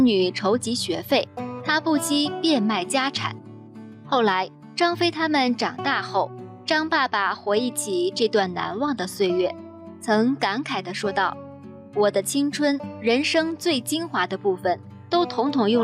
女筹集学费，他不惜变卖家产。后来，张飞他们长大后，张爸爸回忆起这段难忘的岁月，曾感慨地说道：“我的青春，人生最精华的部分，都统统用